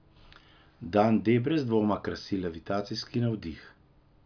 Dan D brez dvoma krasi levitacijski navdih.